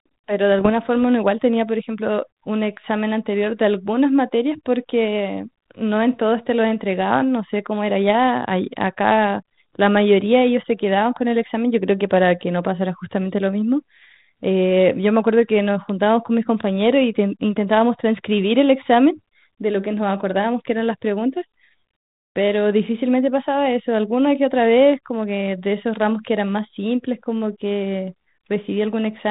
pero de alguna forma uno igual tenía, por ejemplo, un examen anterior de algunas materias porque no en todas te los entregaban, no sé cómo era allá, ay- acá la mayoría ellos se quedaban con el examen, yo creo que para que no pasara justamente lo mismo. Eh, yo me acuerdo que nos juntábamos con mis compañeros y ten- intentábamos transcribir el examen de lo que nos acordábamos que eran las preguntas, pero difícilmente pasaba eso. Alguna que otra vez, como que de esos ramos que eran más simples, como que recibí algún examen